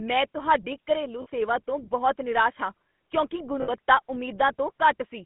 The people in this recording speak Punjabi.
ਮੈਂ ਤੁਹਾਡੀ ਘਰੇਲੂ ਸੇਵਾ ਤੋਂ ਬਹੁਤ ਨਿਰਾਸ਼ ਹਾਂ ਕਿਉਂਕਿ ਗੁਣਵੱਤਾ ਉਮੀਦਾਂ ਤੋਂ ਘੱਟ ਸੀ।